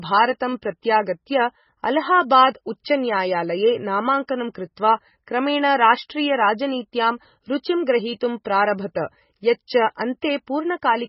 भारतं प्रत्यागत्य, अलाहाबाद उच्चन्यायालये नामाङ्कनं कृत्वा, क्रमेण राष्ट्रिय राजनीत्यां रुचिं ग्रहीतुं प्रारभत, यच्च अन्ते पूर्णकालिकः